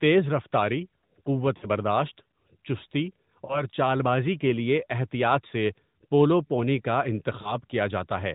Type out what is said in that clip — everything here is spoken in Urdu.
تیز رفتاری، قوت برداشت، چستی اور چالبازی کے لیے احتیاط سے پولو پونی کا انتخاب کیا جاتا ہے۔